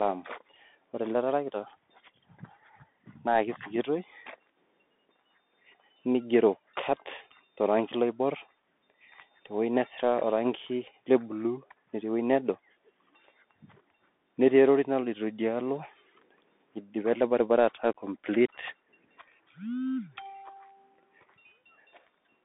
lam. Ore ele tarakita, naa kesikitoi, nigero Cat toranki loibor, tewoi nesira oranki le blue netii ewoi nedo, netii erori naloito idialo, idipa ele baribara ataa complete.